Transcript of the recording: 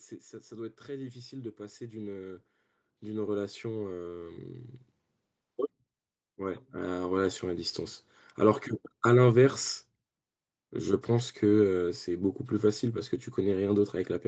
c'est- ça, ça doit être très difficile de passer d'une euh, d'une relation, euh, ouais, à la relation à distance. Alors que à l'inverse, je pense que euh, c'est beaucoup plus facile parce que tu connais rien d'autre avec la